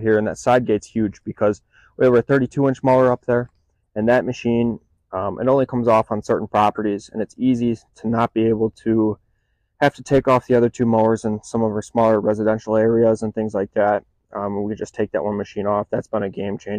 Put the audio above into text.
here and that side gate's huge because we have a 32 inch mower up there and that machine um, it only comes off on certain properties, and it's easy to not be able to have to take off the other two mowers in some of our smaller residential areas and things like that. Um, we just take that one machine off. That's been a game changer